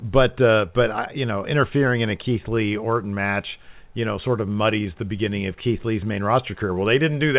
but uh, but I, you know, interfering in a Keith Lee Orton match, you know, sort of muddies the beginning of Keith Lee's main roster career. Well, they didn't do